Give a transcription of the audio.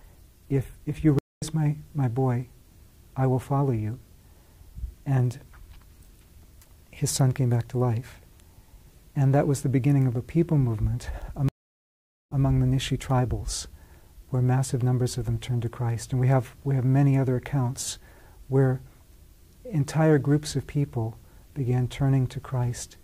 if, if you raise my, my boy, I will follow you. And his son came back to life. And that was the beginning of a people movement among the Nishi tribals, where massive numbers of them turned to Christ. And we have, we have many other accounts where entire groups of people began turning to Christ